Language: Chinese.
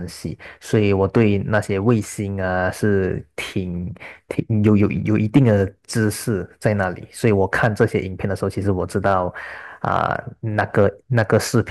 系，所以我对那些卫星啊是挺挺有有有一定的知识在那里，所以我看这些影片的时候，其实我知道啊、那个那个视